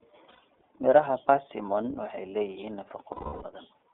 Midhaha persimmon waxay leeyihiin nafaqooyin badan.